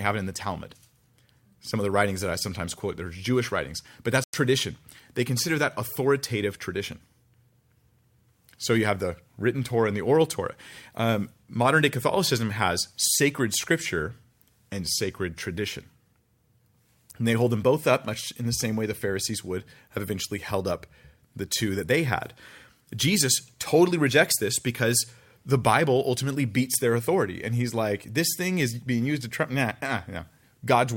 have it in the Talmud some of the writings that I sometimes quote, they're Jewish writings, but that's tradition. They consider that authoritative tradition. So you have the written Torah and the oral Torah. Um, modern day Catholicism has sacred scripture and sacred tradition. And they hold them both up, much in the same way the Pharisees would have eventually held up the two that they had. Jesus totally rejects this because the Bible ultimately beats their authority. And he's like, this thing is being used to trump. Nah, nah, uh-uh, nah. God's